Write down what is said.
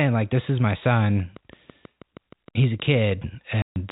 like, "This is my son. He's a kid, and